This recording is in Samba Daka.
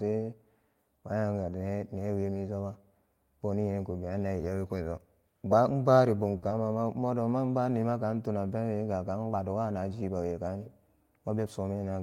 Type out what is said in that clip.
ase waiyanga ne-newemi soma boni yekugane e yewikunso ban-inbari bumkama modonma inba nima intunan penwegaga inwadwanajibuwe mabeb somi nanka